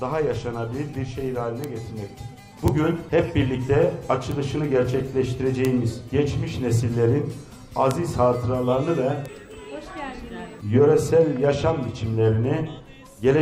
daha yaşanabilir bir şehir haline getirmek. Bugün hep birlikte açılışını gerçekleştireceğimiz geçmiş nesillerin aziz hatıralarını ve yöresel yaşam biçimlerini